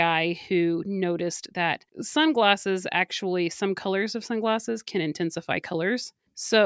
guy who noticed that sunglasses actually some colors of sunglasses can intensify colors. So